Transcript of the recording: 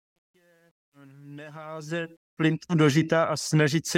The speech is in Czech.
určitě eh, neházet plintu do žita a snažit se